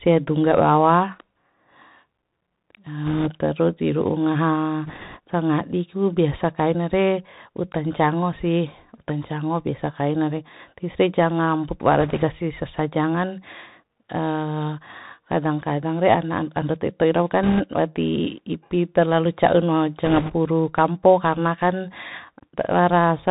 sia dungga bawa terus ndi ru'u ngaha sangadi ku biasa kaina re uta ncango sih uta ncango biasa kain re tis re janga mbup wara deka sisa sa jangan kadang kadang re ana andou to'i to'i raukan wati i ipi terlalu cauna nga janga puru kampo karna kan wara sa